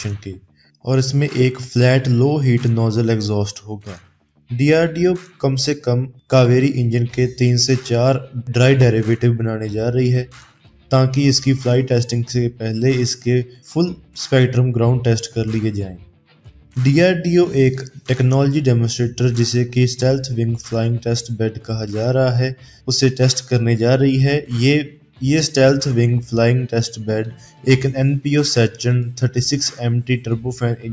के और इसमें एक flat low heat nozzle exhaust होगा डीआरडीओ कम से कम कावेरी इंजन के तीन से चार ड्राई डेरिवेटिव बनाने जा रही है ताकि इसकी फ्लाई टेस्टिंग से पहले इसके फुल स्पेक्ट्रम ग्राउंड टेस्ट कर लिए जाएं। डीआरडीओ एक टेक्नोलॉजी डेमोस्ट्रेटर जिसे कि stealth wing flying test bed कहा जा रहा है उसे टेस्ट करने जा रही है ये ये stealth wing flying test bed एक N P O Saturn thirty six M T turbofan